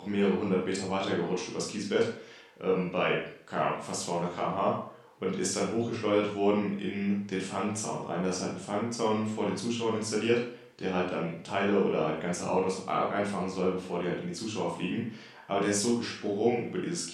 mehrere hundert Meter weiter gerutscht übers Kiesbett ähm, bei, keine Ahnung, fast 200 kmh und ist dann hochgeschleudert worden in den Fangzaun rein. Da ist halt ein Fangzaun vor den Zuschauern installiert, der halt dann Teile oder halt ganze Autos einfangen soll, bevor die halt in die Zuschauer fliegen. Aber der ist so gesprungen über dieses